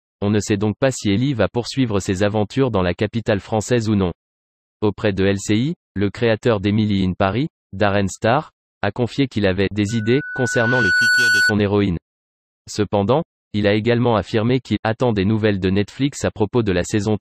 on ne sait donc pas si Emily va poursuivre ses aventures dans la capitale française ou non. Auprès de LCI, le créateur d'Emily in Paris, Darren Star, a confié qu'il avait des idées concernant le futur de son héroïne. Cependant, il a également affirmé qu'il attend des nouvelles de Netflix à propos de la saison